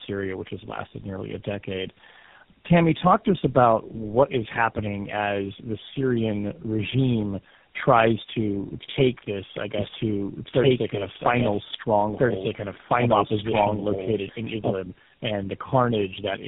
Syria, which has lasted nearly a decade. Tammy, talk to us about what is happening as the Syrian regime tries to take this, I guess, fair to say, kind of final stronghold of opposition located in Idlib and the carnage that